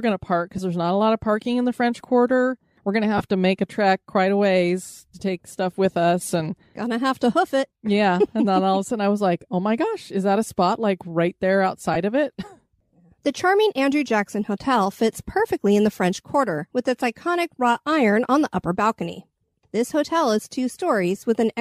going to park because there's not a lot of parking in the French Quarter. We're going to have to make a trek quite a ways to take stuff with us and gonna have to hoof it. Yeah. And then all of a sudden I was like, oh my gosh, is that a spot like right there outside of it? The charming Andrew Jackson Hotel fits perfectly in the French Quarter with its iconic wrought iron on the upper balcony. This hotel is two stories with an